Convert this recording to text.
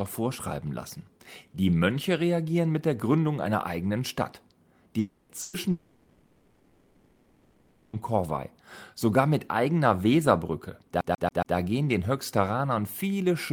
vorschreiben lassen. Die Mönche reagieren mit der Gründung einer eigenen Stadt. zwischen Corvey. Sogar mit eigener Weserbrücke, da gehen den Höxteranern viele